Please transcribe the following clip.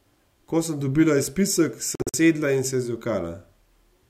Ko sem dobila izpisek, sem sedla in se zjokala.